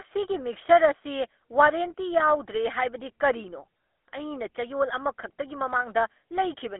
ꯃꯁꯤꯒꯤ ꯃꯤꯛꯁꯔ ꯑꯁꯤ ꯋꯥꯔꯦꯟꯇꯤ ꯌꯥꯎꯗ꯭ꯔꯦ ꯍꯥꯏꯕꯗꯤ ꯀꯔꯤꯅꯣ? ꯑꯩꯅ ꯆꯌꯣꯜ ꯑꯃꯈꯛꯇꯒꯤ ꯃꯃꯥꯡꯗ ꯂꯩꯈꯤꯕꯅꯤ!